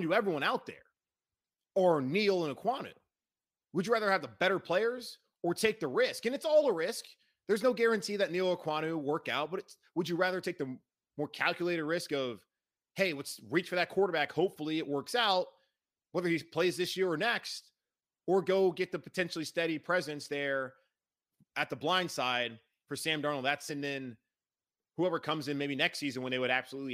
to everyone out there, or Neal and Ekwonu. Would you rather have the better players or take the risk? And it's all a risk. There's no guarantee that Neal Ekwonu work out, but would you rather take the more calculated risk of, hey, let's reach for that quarterback. Hopefully it works out, whether he plays this year or next, or go get the potentially steady presence there at the blind side for Sam Darnold that And then whoever comes in maybe next season when they would absolutely